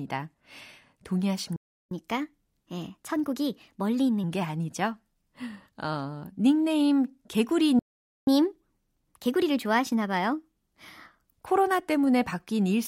동의하십니까? 예, 천국이 멀리 있는 게 아니죠? 어, 닉네임 개구리님. 개구리를 좋아하시나 봐요. 코로나 때문에 바뀐